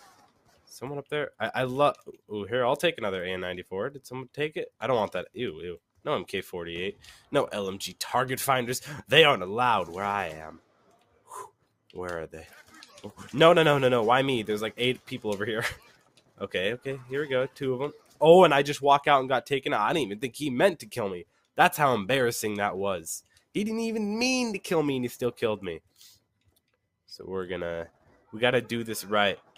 Someone up there? I, I love... Ooh, here, I'll take another AN-94. Did someone take it? I don't want that. Ew, ew. No MK-48. No LMG target finders. They aren't allowed where I am. Where are they? No, no, no, no, no. Why me? There's like eight people over here. okay, okay. Here we go. Two of them. Oh, and I just walk out and got taken out. I didn't even think he meant to kill me. That's how embarrassing that was. He didn't even mean to kill me, and he still killed me. So we're gonna... We gotta do this right.